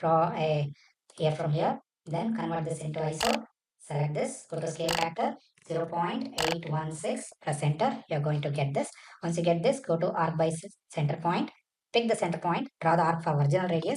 Draw a here from here. Then convert this into iso Select this, go to scale factor 0 0.816 press enter. You're going to get this. Once you get this, go to arc by center point. Pick the center point, draw the arc for original radius